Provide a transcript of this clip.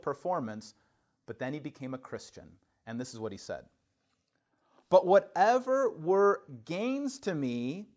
performance, but then he became a Christian. And this is what he said But whatever were gains to me